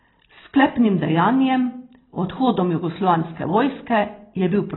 S sklepnim dejanjem, odhodom jugoslovanske vojske, je bil